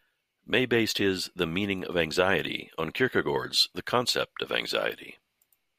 May based his "The Meaning of Anxiety" on Kierkegaard's "The Concept of Anxiety".